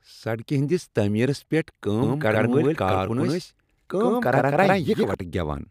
سڑکہ ہٕندس تعمیرس پیٹھ کٲم کرن وٲلۍ کارکن ٲسۍ کٲم کران کران یکوٹہٕ گیوان۔